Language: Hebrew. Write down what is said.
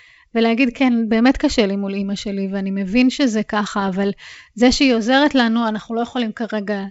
ולהגיד, כן, באמת קשה לי מול אימא שלי, ואני מבין שזה ככה, אבל זה שהיא עוזרת לנו, אנחנו לא יכולים כרגע